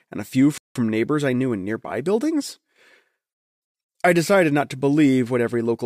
and a few from neighbors I knew in nearby buildings? I decided not to believe what every local